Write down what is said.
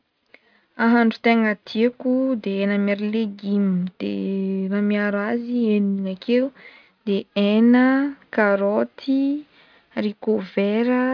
Hahandro tegna tiako de hena miaro leguma de rah miaro azy enina akeo: de hena, karoty, haricovera,